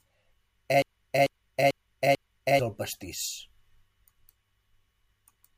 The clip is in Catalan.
el pastís.